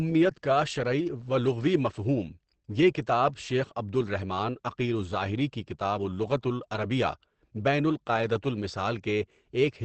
امیت کا شرعی و لغوی مفہوم، یہ کتاب شیخ عبد الرحمان عقیل الظاہری کی کتاب اللغۃ العربیہ بین القاعدۃ المثال کے ایک